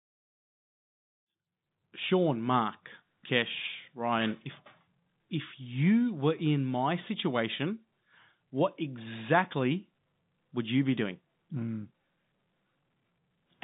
we get bombarded with is Sean, Marc, Kesh, Ryan, if if you were in my situation, what exactly would you be doing? Mm.